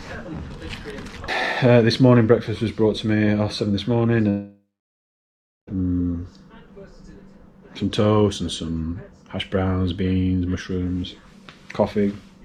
uh, this morning breakfast was brought to me at seven this morning mm, some toast and some hash browns, beans, mushrooms, coffee.